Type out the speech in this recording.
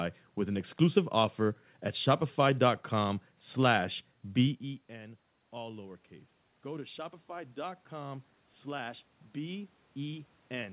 with an exclusive offer at shopify.com slash B-E-N, all lowercase. Go to shopify.com slash B-E-N.